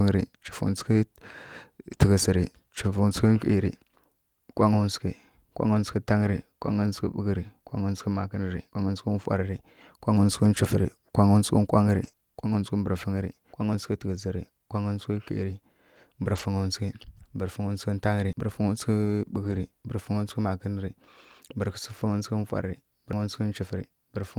nchwufǝwtsǝghi tǝghǝsǝri nchwufǝwtsǝghi wkliri nkwangyǝwtsǝghi nkwangyǝwtsǝghi tanri nkwangyǝwtsǝghi ɓughǝri nkwangyǝwtsǝghi makǝnǝri nkwangyǝwtsǝghi mfwaɗǝri nkwangyǝwtsǝghi nkwangyǝri nkwangyǝwtsǝghi mbǝrfingyiri nkwangyǝwtsǝghi tǝghǝsǝri nkwangyǝwtsǝghi kwliri mbǝrǝfǝnwtsǝghi, mbǝrǝfǝnwtsǝghi tanǝri mbǝrǝfǝnwtsǝghi ɓughǝri mbǝrǝfǝnwtsǝghi makǝnǝri mbǝrǝfǝnwtsǝghi mfwaɗǝri mbǝrǝfǝnwtsǝghi nchwufǝri